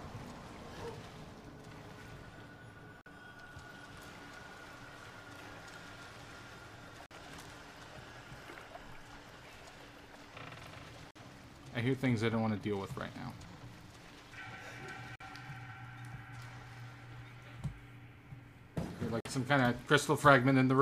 here things I don't want to deal with right now. like some kind of crystal fragment in the